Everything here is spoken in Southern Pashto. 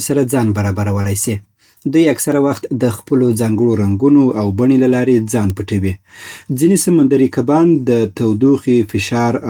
سره ځان برابرولی سي. دوی اکثره وخت د خپلو ځانګړو رنګونو او بڼې له لارې ځان پټوي. ځینې سمندري کبان د تودوخې، فشار